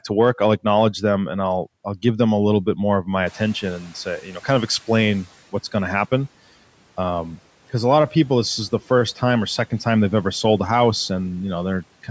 to work, I'll acknowledge them and I'll I'll give them a little bit more of my attention and say you know kind of explain what's going to happen. Um, because a lot of people this is the first time or second time they've ever sold a house and you know they're kind